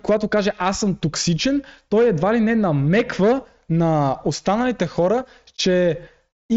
когато каже аз съм токсичен, той едва ли не намеква на останалите хора, че